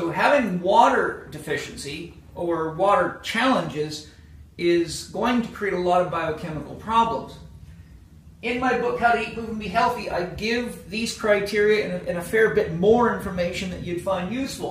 having water deficiency or water challenges is going to create a lot of biochemical problems. In my book, How to Eat, Move, and Be Healthy, I give these criteria and a, fair bit more information that you'd find useful.